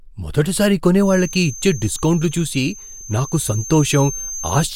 మొదటిసారి కొనేవాళ్ళకి ఇచ్చే డిస్కౌంట్లు చూసి నాకు సంతోషం,